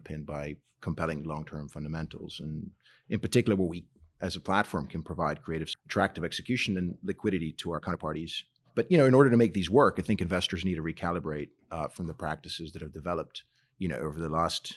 underpinned by compelling long term fundamentals, and in particular where we as a platform can provide creative attractive execution and liquidity to our counterparties. But you know, in order to make these work, I think investors need to recalibrate uh, from the practices that have developed, you know, over the last